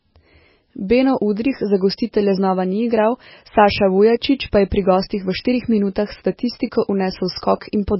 Beno Udrih za gostitelje znova ni igral, Saša Vujačić pa je pri gostih v štirih minutah v statistiko vnesel skok in